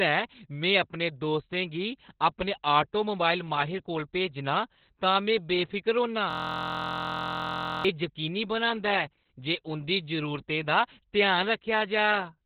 में अपने दोस्तें गी अपने ऑटोमोबाइल माहिर कोल भेजना आं तां में बेफिकर होन्नां एह् जकीनी बनांदा ऐ जे उंʼदी जरूरतें दा ध्यान रक्खेआ जाऽ।